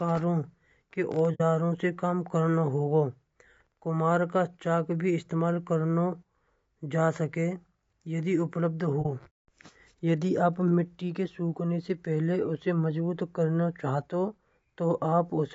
के औजारो से काम करना होगा। कुम्हार का चाक भी इस्तेमाल किया जा सके है यदि उपलब्ध हो यदि आप मिट्टी के सूखने से पहिले उसे मजबूत करना चाहो तो आप